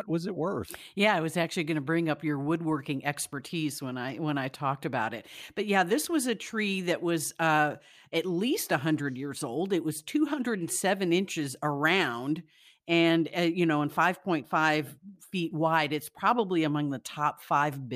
was it worth? Yeah, I was actually going to bring up your woodworking expertise when I when I talked about it. But yeah, this was a tree that was uh, at least 100 years old. It was 207 inches around and uh, you know, and 5.5 feet wide. It's probably among the top five